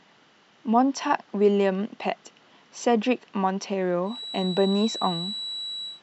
Montague William Pett Cedric Monteiro and Bernice Ong